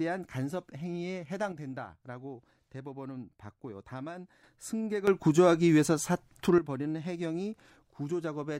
대한 간섭 행위에 해당된다라고 대법원은 봤고요. 다만 승객을 구조하기 위해서 사투를 벌이는 해경이 구조 작업에